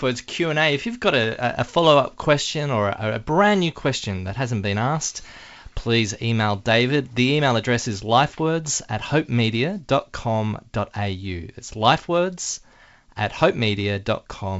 Q&A. If you've got a, a follow-up question or a, a brand new question that hasn't been asked, please email David. The email address is lifewords at hopemedia.com.au. It's lifewords at hopemedia.com.au.